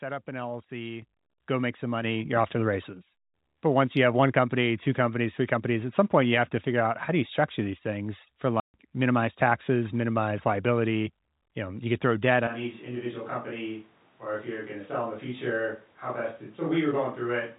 set up an LLC, go make some money. You're off to the races. But once you have one company, two companies, three companies, at some point you have to figure out how do you structure these things for like minimize taxes, minimize liability. You know, you could throw debt on each individual company, or if you're going to sell in the future, how best to. So we were going through it,